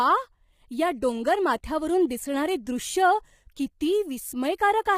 व्वा! या डोंगर माथ्यावरून दिसणारे दृश्य किती विस्मयकारक